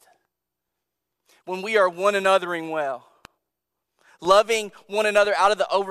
When we are one anothering well, loving one another out of the